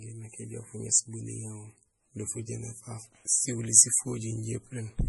nak ijoow fuŋéés bo niyaŋoom; fujééna fafu siwuli sifojiir injé puréén